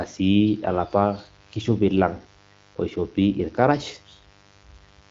si alapa kishopei lang, oishopi irkarash,